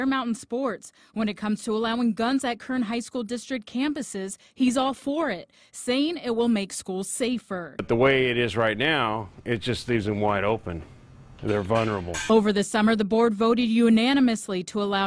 Mountain Sports. When it comes to allowing guns at Kern High School District campuses, he's all for it, saying it will make schools safer. But the way it is right now, it just leaves them wide open. They're vulnerable. Over the summer, the board voted unanimously to allow